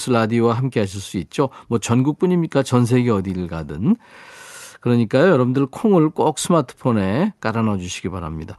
라디오와 함께 하실 수 있죠. 뭐 전국뿐입니까? 전 세계 어딜 가든. 그러니까요, 여러분들 콩을 꼭 스마트폰에 깔아넣어 주시기 바랍니다.